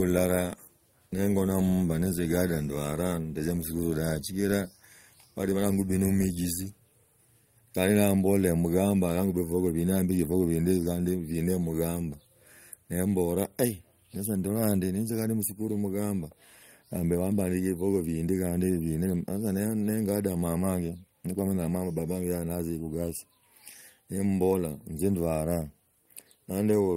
llara nangona mmumba nanzigala ndwaraa ndatzia muzigulu dabe sichira bwali mbaakube ne muijizi sali naambolaa mugamba aranguba biboko binne alagumba gandi viboko vine mugamba nembora eii ndulaa mbu netnziza musikuru muganda amb wambalaga viboko vindi gandi vine sasa ningada mama ange babange yalii nazize khugasi nimmbora nzi ndaranga nanteba